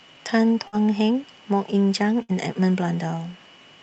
Tan Thuan Heng Mok Ying Jang and Edmund Blundell